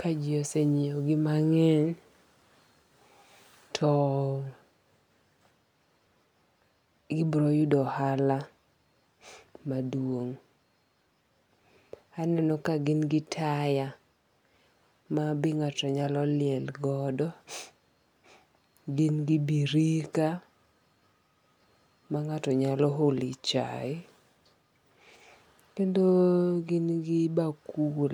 Ka ji ose nyiew gi mang'eny to gibiro yudo ohala maduong'. Aneno ka gin gi taya ma be ng'ato nyalo liel godo. Gin gi birika ma ng'ato nyalo ole chae. Kendo gin gi bakul.